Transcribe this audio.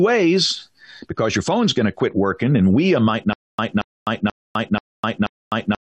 ways because your phone's going to quit working and WEA uh, might not